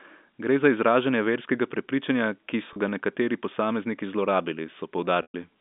Gre za izražanje verskega prepričanja, ki so ga nekateri posamezniki zlorabili, so poudarili.